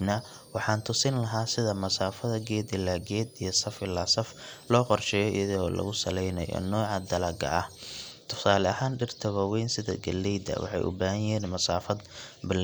waxaan tusin lahaa sida masaafada geed ilaa geed iyo saf ilaa saf loo qorsheeyo iyadoo lagu saleynayo nooca dalagga ah tusaale ahaan dhirta waaweyn sida galleyda waxay u baahan yihiin masaafad